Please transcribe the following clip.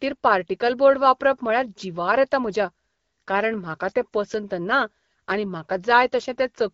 Particle board वापरप म्हळ्यार जिवार येता म्हज्या. कारण म्हाका तें पसंत ना आनी म्हाका जाय तशें तें